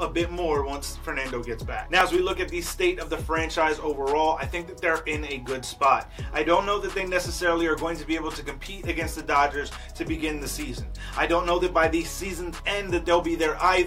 a bit more once Fernando gets back. Now, as we look at the state of the franchise overall, I think that they're in a good spot. I don't know that they necessarily are going to be able to compete against the Dodgers to begin the season. I don't know that by the season's end that they'll be there either,